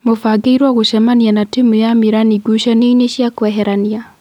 Mabangĩirwo gũcemania na timu ya Mirani ngucanioinĩ cia kweherania.